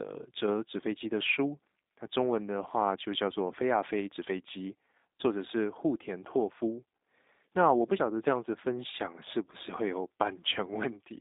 的折纸飞机的书，那中文的话就叫做《飞亚飞纸飞机》，作者是户田拓夫。那我不晓得这样子分享是不是会有版权问题。